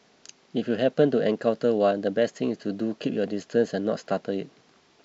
if you happen to encounter one the best thing to do is to keep your distance and not startle it